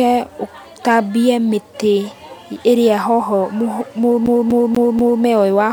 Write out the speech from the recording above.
ũtambie mĩtĩ ĩrĩa hoho mũmea ũyũ wa